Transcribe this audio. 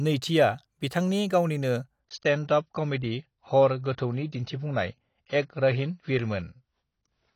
नैथिया बिथांनि गावनिनो स्टेन्ड-अप कमेडी हर गोथौनि दिन्थिफुंनाय "एक रहीन वीरमोन"।